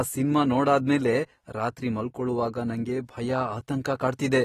Cinema ನೋಡಾದ್ಮೇಲೆ ರಾತ್ರಿ ಮಲ್ಕೊಳುವಾಗ ನಂಗೆ ಭಯ, ಆತಂಕ ಕಾಡ್ತಿದೆ.